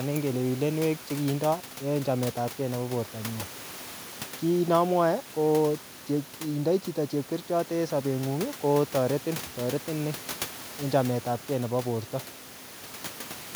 eng kelewilenwek che kitindoi eng chametapkey nebo borto nywan. Kit ne amwae, ko ngitindoi chito chepkerichot neg sabet ngung kotoretin. Toretin en chametapkey nebo borto.